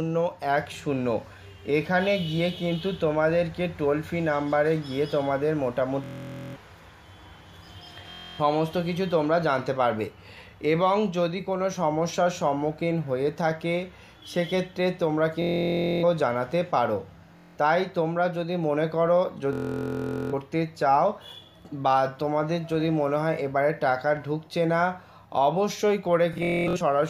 শূন্য এক শূন্য এখানে গিয়ে কিন্তু তোমাদেরকে টোল ফ্রি নাম্বারে গিয়ে তোমাদের মোটামুটি সমস্ত কিছু তোমরা জানতে পারবে এবং যদি কোনো সমস্যার সম্মুখীন হয়ে থাকে সেক্ষেত্রে তোমরা কিন্তু জানাতে পারো তাই তোমরা যদি মনে করো যদি করতে চাও বা তোমাদের যদি মনে হয় এবারে টাকা ঢুকছে না অবশ্যই করে কিন্তু সরাসরি